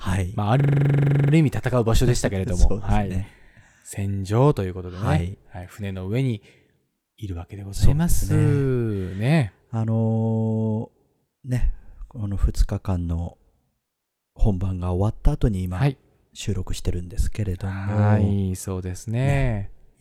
はいまあ、ある意味戦う場所でしたけれども、ねはい、戦場ということでね、はいはい船の上にいるわけでございます。ねあのーね、この2日間の本番が終わった後に今、はい。収録してるんですけれども、はい、そうですね。